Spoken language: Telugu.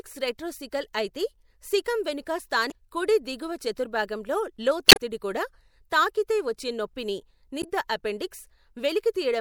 రెట్రోసికల్ అయితే, సికమ్ వెనుక కుడి దిగువ చతుర్భాగంలో లోతైన ఒత్తిడి కూడా, తాకితే వచ్చే నొప్పిని, నిశ్శబ్ద అపెండిక్స్, వెలికితీయడంలో